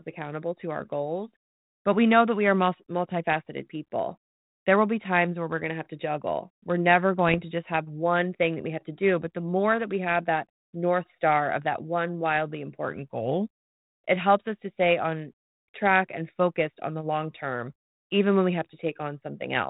accountable to our goals, but we know that we are multifaceted people. There will be times where we're going to have to juggle. We're never going to just have one thing that we have to do. But the more that we have that North Star of that one wildly important goal, it helps us to stay on track and focused on the long term, even when we have to take on something